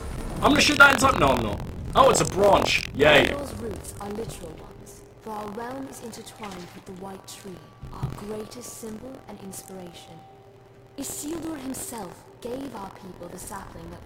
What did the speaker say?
I'm gonna shoot that in time. No, I'm not. Oh, it's a branch. Yay. Gondor's roots are literal ones, for our realm is intertwined with the White Tree, our greatest symbol and inspiration. Isildur himself gave our people the sapling that